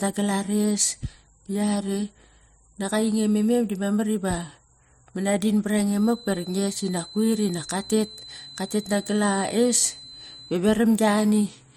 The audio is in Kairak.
nagal ares i yare. Nak ainge me mem di memar iva manadin barange mak barak nges inak kuir inak katet, katet nagal a es va veram glani.